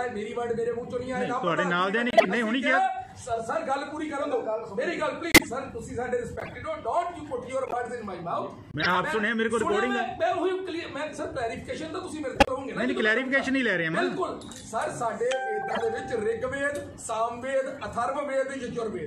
ਮੇਰੀ ਵਾਰਡ ਮੇਰੇ ਮੂੰਹ ਚੋਂ ਨਹੀਂ ਆਇਆ ਤੁਹਾਡੇ ਨਾਲ ਦੇ ਨਹੀਂ ਨਹੀਂ ਹੋਣੀ ਕਿਹਾ ਸਰ ਸਰ ਗੱਲ ਪੂਰੀ ਕਰਨ ਦਿਓ ਮੇਰੀ ਗੱਲ ਪਲੀਜ਼ ਸਰ ਤੁਸੀਂ ਸਾਡੇ ਰਿਸਪੈਕਟਡ ਹੋ ਡੋਟ you put your words in my mouth ਮੈਂ ਆਪ ਸੁਣਿਆ ਮੇਰੇ ਕੋਲ ਰਿਕਾਰਡਿੰਗ ਹੈ ਮੈਂ ਉਹੀ ਮੈਂ ਸਰ ਕਲੈਰੀਫਿਕੇਸ਼ਨ ਤਾਂ ਤੁਸੀਂ ਮੇਰੇ ਤੋਂ ਲਓਗੇ ਨਹੀਂ ਕਲੈਰੀਫਿਕੇਸ਼ਨ ਹੀ ਲੈ ਰਹੇ ਹਾਂ ਮੈਂ ਬਿਲਕੁਲ ਸਰ ਸਾਡੇ ਵੇਦਾਂ ਦੇ ਵਿੱਚ ਰਿਗਵੇਦ ਸਾਮਵੇਦ ਅਥਰਵਵੇਦ ਯਜੁਰਵੇਦ